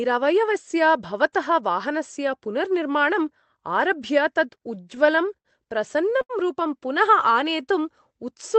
निरवयवस्य भवतः वाहनस्य पुनर्निर्माणम् आरभ्य तत् उज्ज्वलं, प्रसन्नं रूपं पुनः आनेतुं उत्सुकः